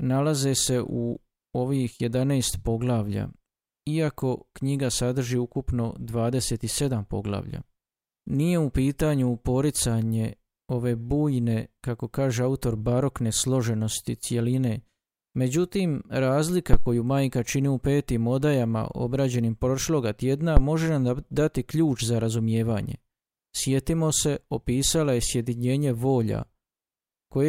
nalaze se u ovih 11 poglavlja, iako knjiga sadrži ukupno 27 poglavlja. Nije u pitanju poricanje ove bujne, kako kaže autor, barokne složenosti cijeline. Međutim, razlika koju majka čini u petim odajama obrađenim prošloga tjedna može nam dati ključ za razumijevanje. Sjetimo se, opisala je sjedinjenje volja, koje